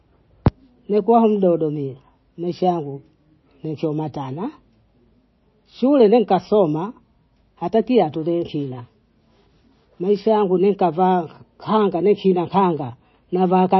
nikuwa mdodo mie maisha yangu nikiwa matana, shule ndo nkasoma hata pia hatulekila, maisha yangu nkavaa kanga niki na kanga, navaa